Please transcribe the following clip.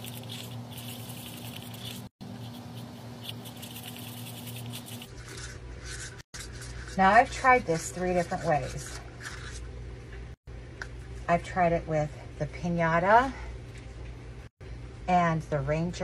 Now I've tried this three different ways. I've tried it with the pinata, and the Ranger